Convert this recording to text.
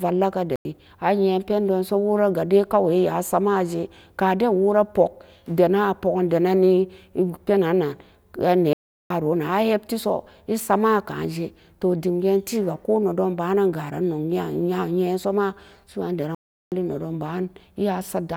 mak sa bre dari a yeen pen donsso wora ga dai e ba samaa ree jee ka den wora pukee nee pen nan- nan e neebu baru'an e sama kaa je dem gan tee ga ko nedon ba nee ga ran ne nooni a yee an su'uan daran valle nee don ba e baa sat